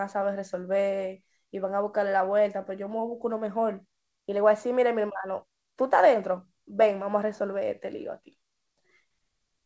a saber resolver y van a buscarle la vuelta, pero yo me busco uno mejor y le voy a decir, mire mi hermano, tú estás dentro, ven, vamos a resolver este lío aquí.